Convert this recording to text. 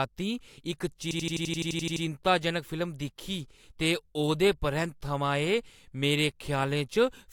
रातीं इक चिंत्ताजनक फिल्म दिक्खी ते ओह्दे परैंत्त थमां एह् मेरे ख्यालें च